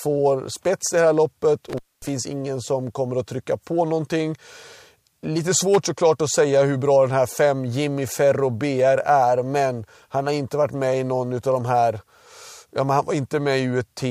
får spets i det här loppet finns ingen som kommer att trycka på någonting. Lite svårt såklart att säga hur bra den här 5 Jimmy Ferro BR är, men han har inte varit med i någon av de här... Ja, men han var inte med i